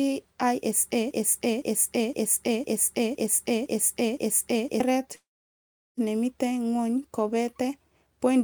PISA keret nemite ngwony kobet